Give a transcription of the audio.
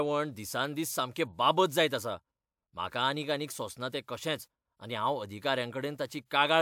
जेवण दिसान दीस सामकें बाबत जायत आसा. म्हाका आनीक आनीक सोंसना तें कशेंच आनी हांव अधिकाऱ्यांकडेन ताची कागाळ